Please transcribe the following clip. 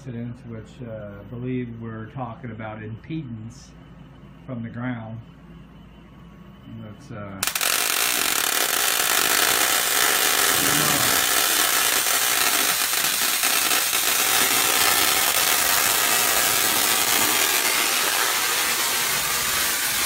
capacitance, which uh, I believe we're talking about impedance from the ground. Let's uh, Vamos